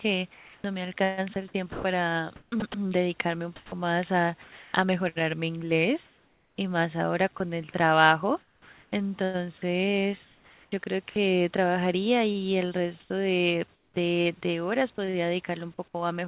que no me alcanza el tiempo para dedicarme un poco más a, a mejorar mi inglés y más ahora con el trabajo. Entonces, yo creo que trabajaría y el resto de, de de horas podría dedicarle un poco a